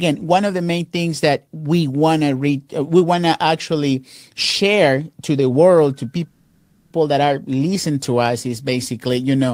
again, one of the main things that we wanna read, uh, we wanna actually share to the world, to people that are listening to us, is basically, you know,